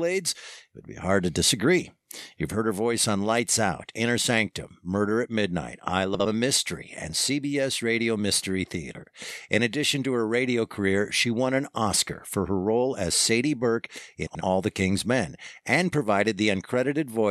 accolades, it would be hard to disagree. You've heard her voice on Lights Out, Inner Sanctum, Murder at Midnight, I Love a Mystery, and CBS Radio Mystery Theater. In addition to her radio career, she won an Oscar for her role as Sadie Burke in All the King's Men and provided the uncredited voice